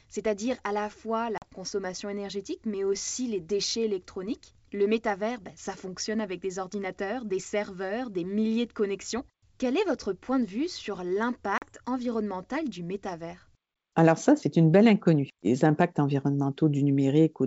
c'est-à-dire à la fois la consommation énergétique, mais aussi les déchets électroniques. Le métavers, ben, ça fonctionne avec des ordinateurs, des serveurs, des milliers de connexions. Quel est votre point de vue sur l'impact environnemental du métavers alors ça, c'est une belle inconnue. Les impacts environnementaux du numérique ou